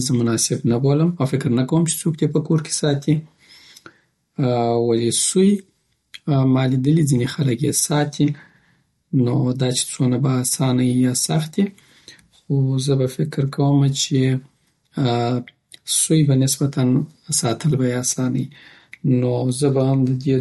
زه مناسب نه بولم او فکر نکوم چی څوک دی یی په کورکی ساتی ولی سوی، مالیدلی ځینی خلګ یی ساتی نو دا چی څونه به اسانه یی یاسخت یی، خو زه به فکر کوم چی سوی به نسبتن ساتل به یی اسانه یی نو زه به هم ددی